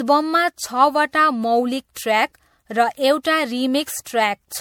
एल्बममा छवटा मौलिक ट्र्याक र एउटा रिमिक्स ट्र्याक